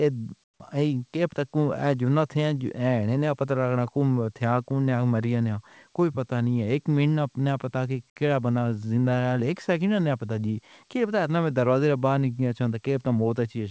ایہہ دے پتا کو اے جو ناں تھیا ناں پتا رکھنا۔ کم تھیا کو انصاف مریا ناں۔ کوئی پتا نئیں اے۔ اک منٹ نئیں پتا کہ کیہڑا بندا زندہ اے۔ اک سیکنڈ پتا نئیں کہ کسے نے دروازے دے باہر نکالا تاں موت اچانک۔